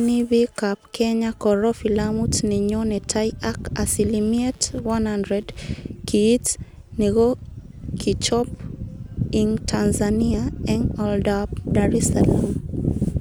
piik ap kenya koroo filamut nenyoo netai ako asilimiet 100 kiit nekogichob ing' tanzania, eng' oldoap Dar es Salaam.